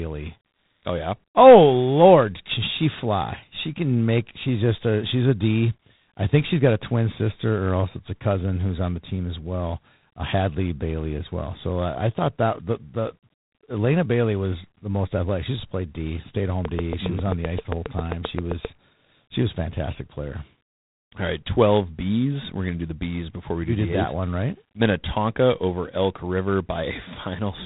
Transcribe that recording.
Bailey. Oh yeah. Oh Lord, she fly. She can make. She's just a. She's a D. I think she's got a twin sister, or else it's a cousin who's on the team as well. a Hadley Bailey as well. So uh, I thought that the, the Elena Bailey was the most athletic. She just played D, stayed home D. She mm-hmm. was mm. on the ice the whole time. She was she was fantastic player. All right, 12 Bs. We're going to do the Bs before we do you did A's. that one, right? Minnetonka over Elk River by a final